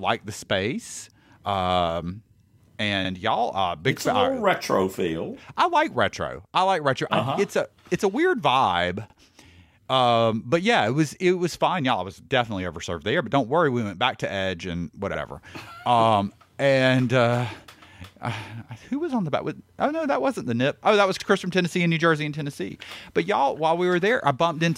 like the space. Um, and y'all, uh, big it's a little retro feel. I like retro. I like retro. Uh-huh. I, it's a it's a weird vibe. Um, but yeah, it was it was fine, y'all. I was definitely overserved there, but don't worry, we went back to Edge and whatever. Um, and uh, uh, who was on the back oh no that wasn't the nip oh that was chris from tennessee and new jersey and tennessee but y'all while we were there i bumped into